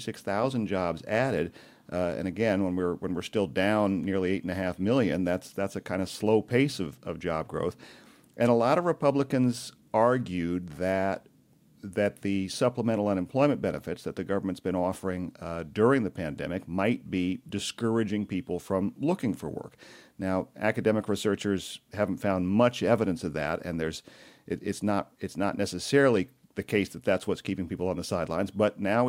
266,000 jobs added. Uh, and again, when we're, when we're still down nearly 8.5 million, that's, that's a kind of slow pace of, of job growth. And a lot of Republicans argued that that the supplemental unemployment benefits that the government's been offering uh, during the pandemic might be discouraging people from looking for work. Now, academic researchers haven't found much evidence of that, and there's it, it's not it's not necessarily the case that that's what's keeping people on the sidelines. But now